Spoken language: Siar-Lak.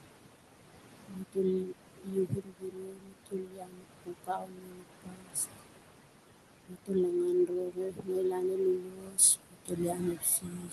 matol iauh ep boroi. Matol ian ep kaukau an main ep pas. Matol angan rop ap el han el lolosh met el ian ep sis.